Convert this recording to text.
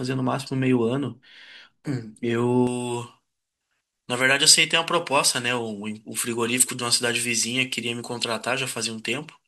fazer no máximo meio ano. Hum, Eu, na verdade, aceitei uma proposta, né? O, o frigorífico de uma cidade vizinha queria me contratar já fazia um tempo.